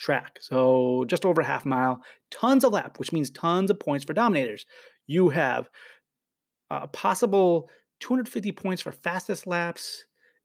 track. So just over a half mile, tons of lap, which means tons of points for dominators. You have uh, a possible 250 points for fastest laps